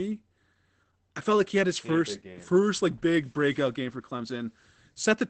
I felt like he had his first first like big breakout game for Clemson. Set the